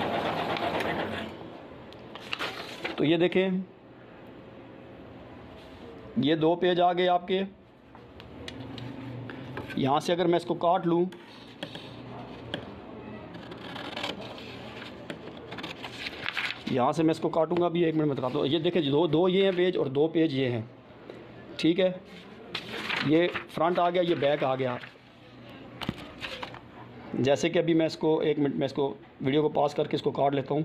तो ये देखें ये दो पेज आ गए आपके यहाँ से अगर मैं इसको काट लूँ यहाँ से मैं इसको काटूंगा अभी एक मिनट में बताता हूँ ये देखें दो दो ये हैं पेज और दो पेज ये हैं ठीक है ये फ्रंट आ गया ये बैक आ गया जैसे कि अभी मैं इसको एक मिनट में इसको वीडियो को पास करके इसको काट लेता हूँ